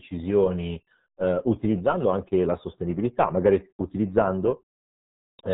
decisioni eh, utilizzando anche la sostenibilità, magari utilizzando